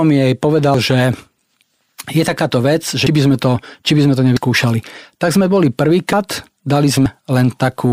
jej povedal, že je takáto vec, že či by sme to, či by sme to nevyskúšali. Tak sme boli prvýkrát, dali sme len takú